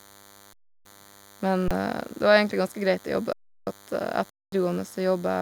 Men det var egentlig ganske greit å jobbe, at etter videregående så jobba